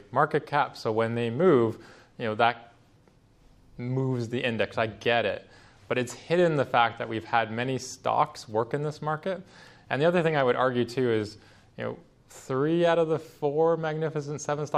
market caps. So when they move, you know, that moves the index. I get it. But it's hidden the fact that we've had many stocks work in this market. And the other thing I would argue too is, you know, three out of the four Magnificent Seven stocks